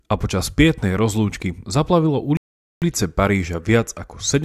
a počas pietnej rozlúčky zaplavilo ulice Paríža viac ako 70